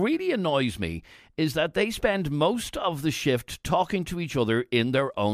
really annoys me is that they spend most of the shift talking to each other in their own